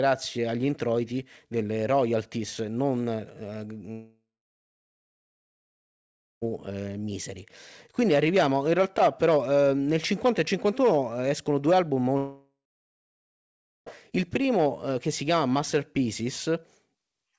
grazie agli introiti delle royalties, non eh, più eh, miseri. Quindi arriviamo, in realtà però eh, nel 50 e 51 eh, escono due album mol- il primo eh, che si chiama Masterpieces